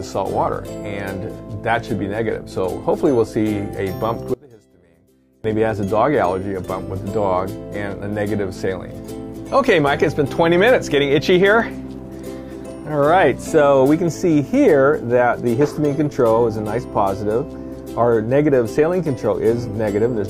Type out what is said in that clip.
is salt water, and that should be negative. So hopefully we'll see a bump with the histamine, and if he has a dog allergy, a bump with the dog, and a negative saline. Okay, Mike, it's been 20 minutes. Getting itchy here? All right, so we can see here that the histamine control is a nice positive. Our negative saline control is negative, there's